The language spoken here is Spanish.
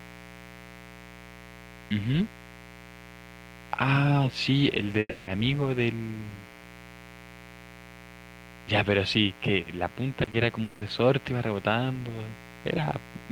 Ujú. Ah, sí, el amigo del... Ya, pero sí, que la punta que era como resorte iba rebotando. Era,